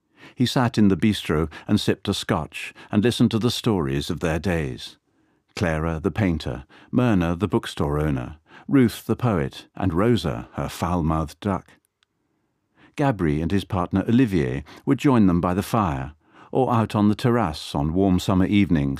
he sat in the bistro and sipped a scotch and listened to the stories of their days. Clara, the painter, Myrna, the bookstore owner, Ruth, the poet, and Rosa, her foul-mouthed duck. Gabri and his partner Olivier would join them by the fire, or out on the terrace on warm summer evenings,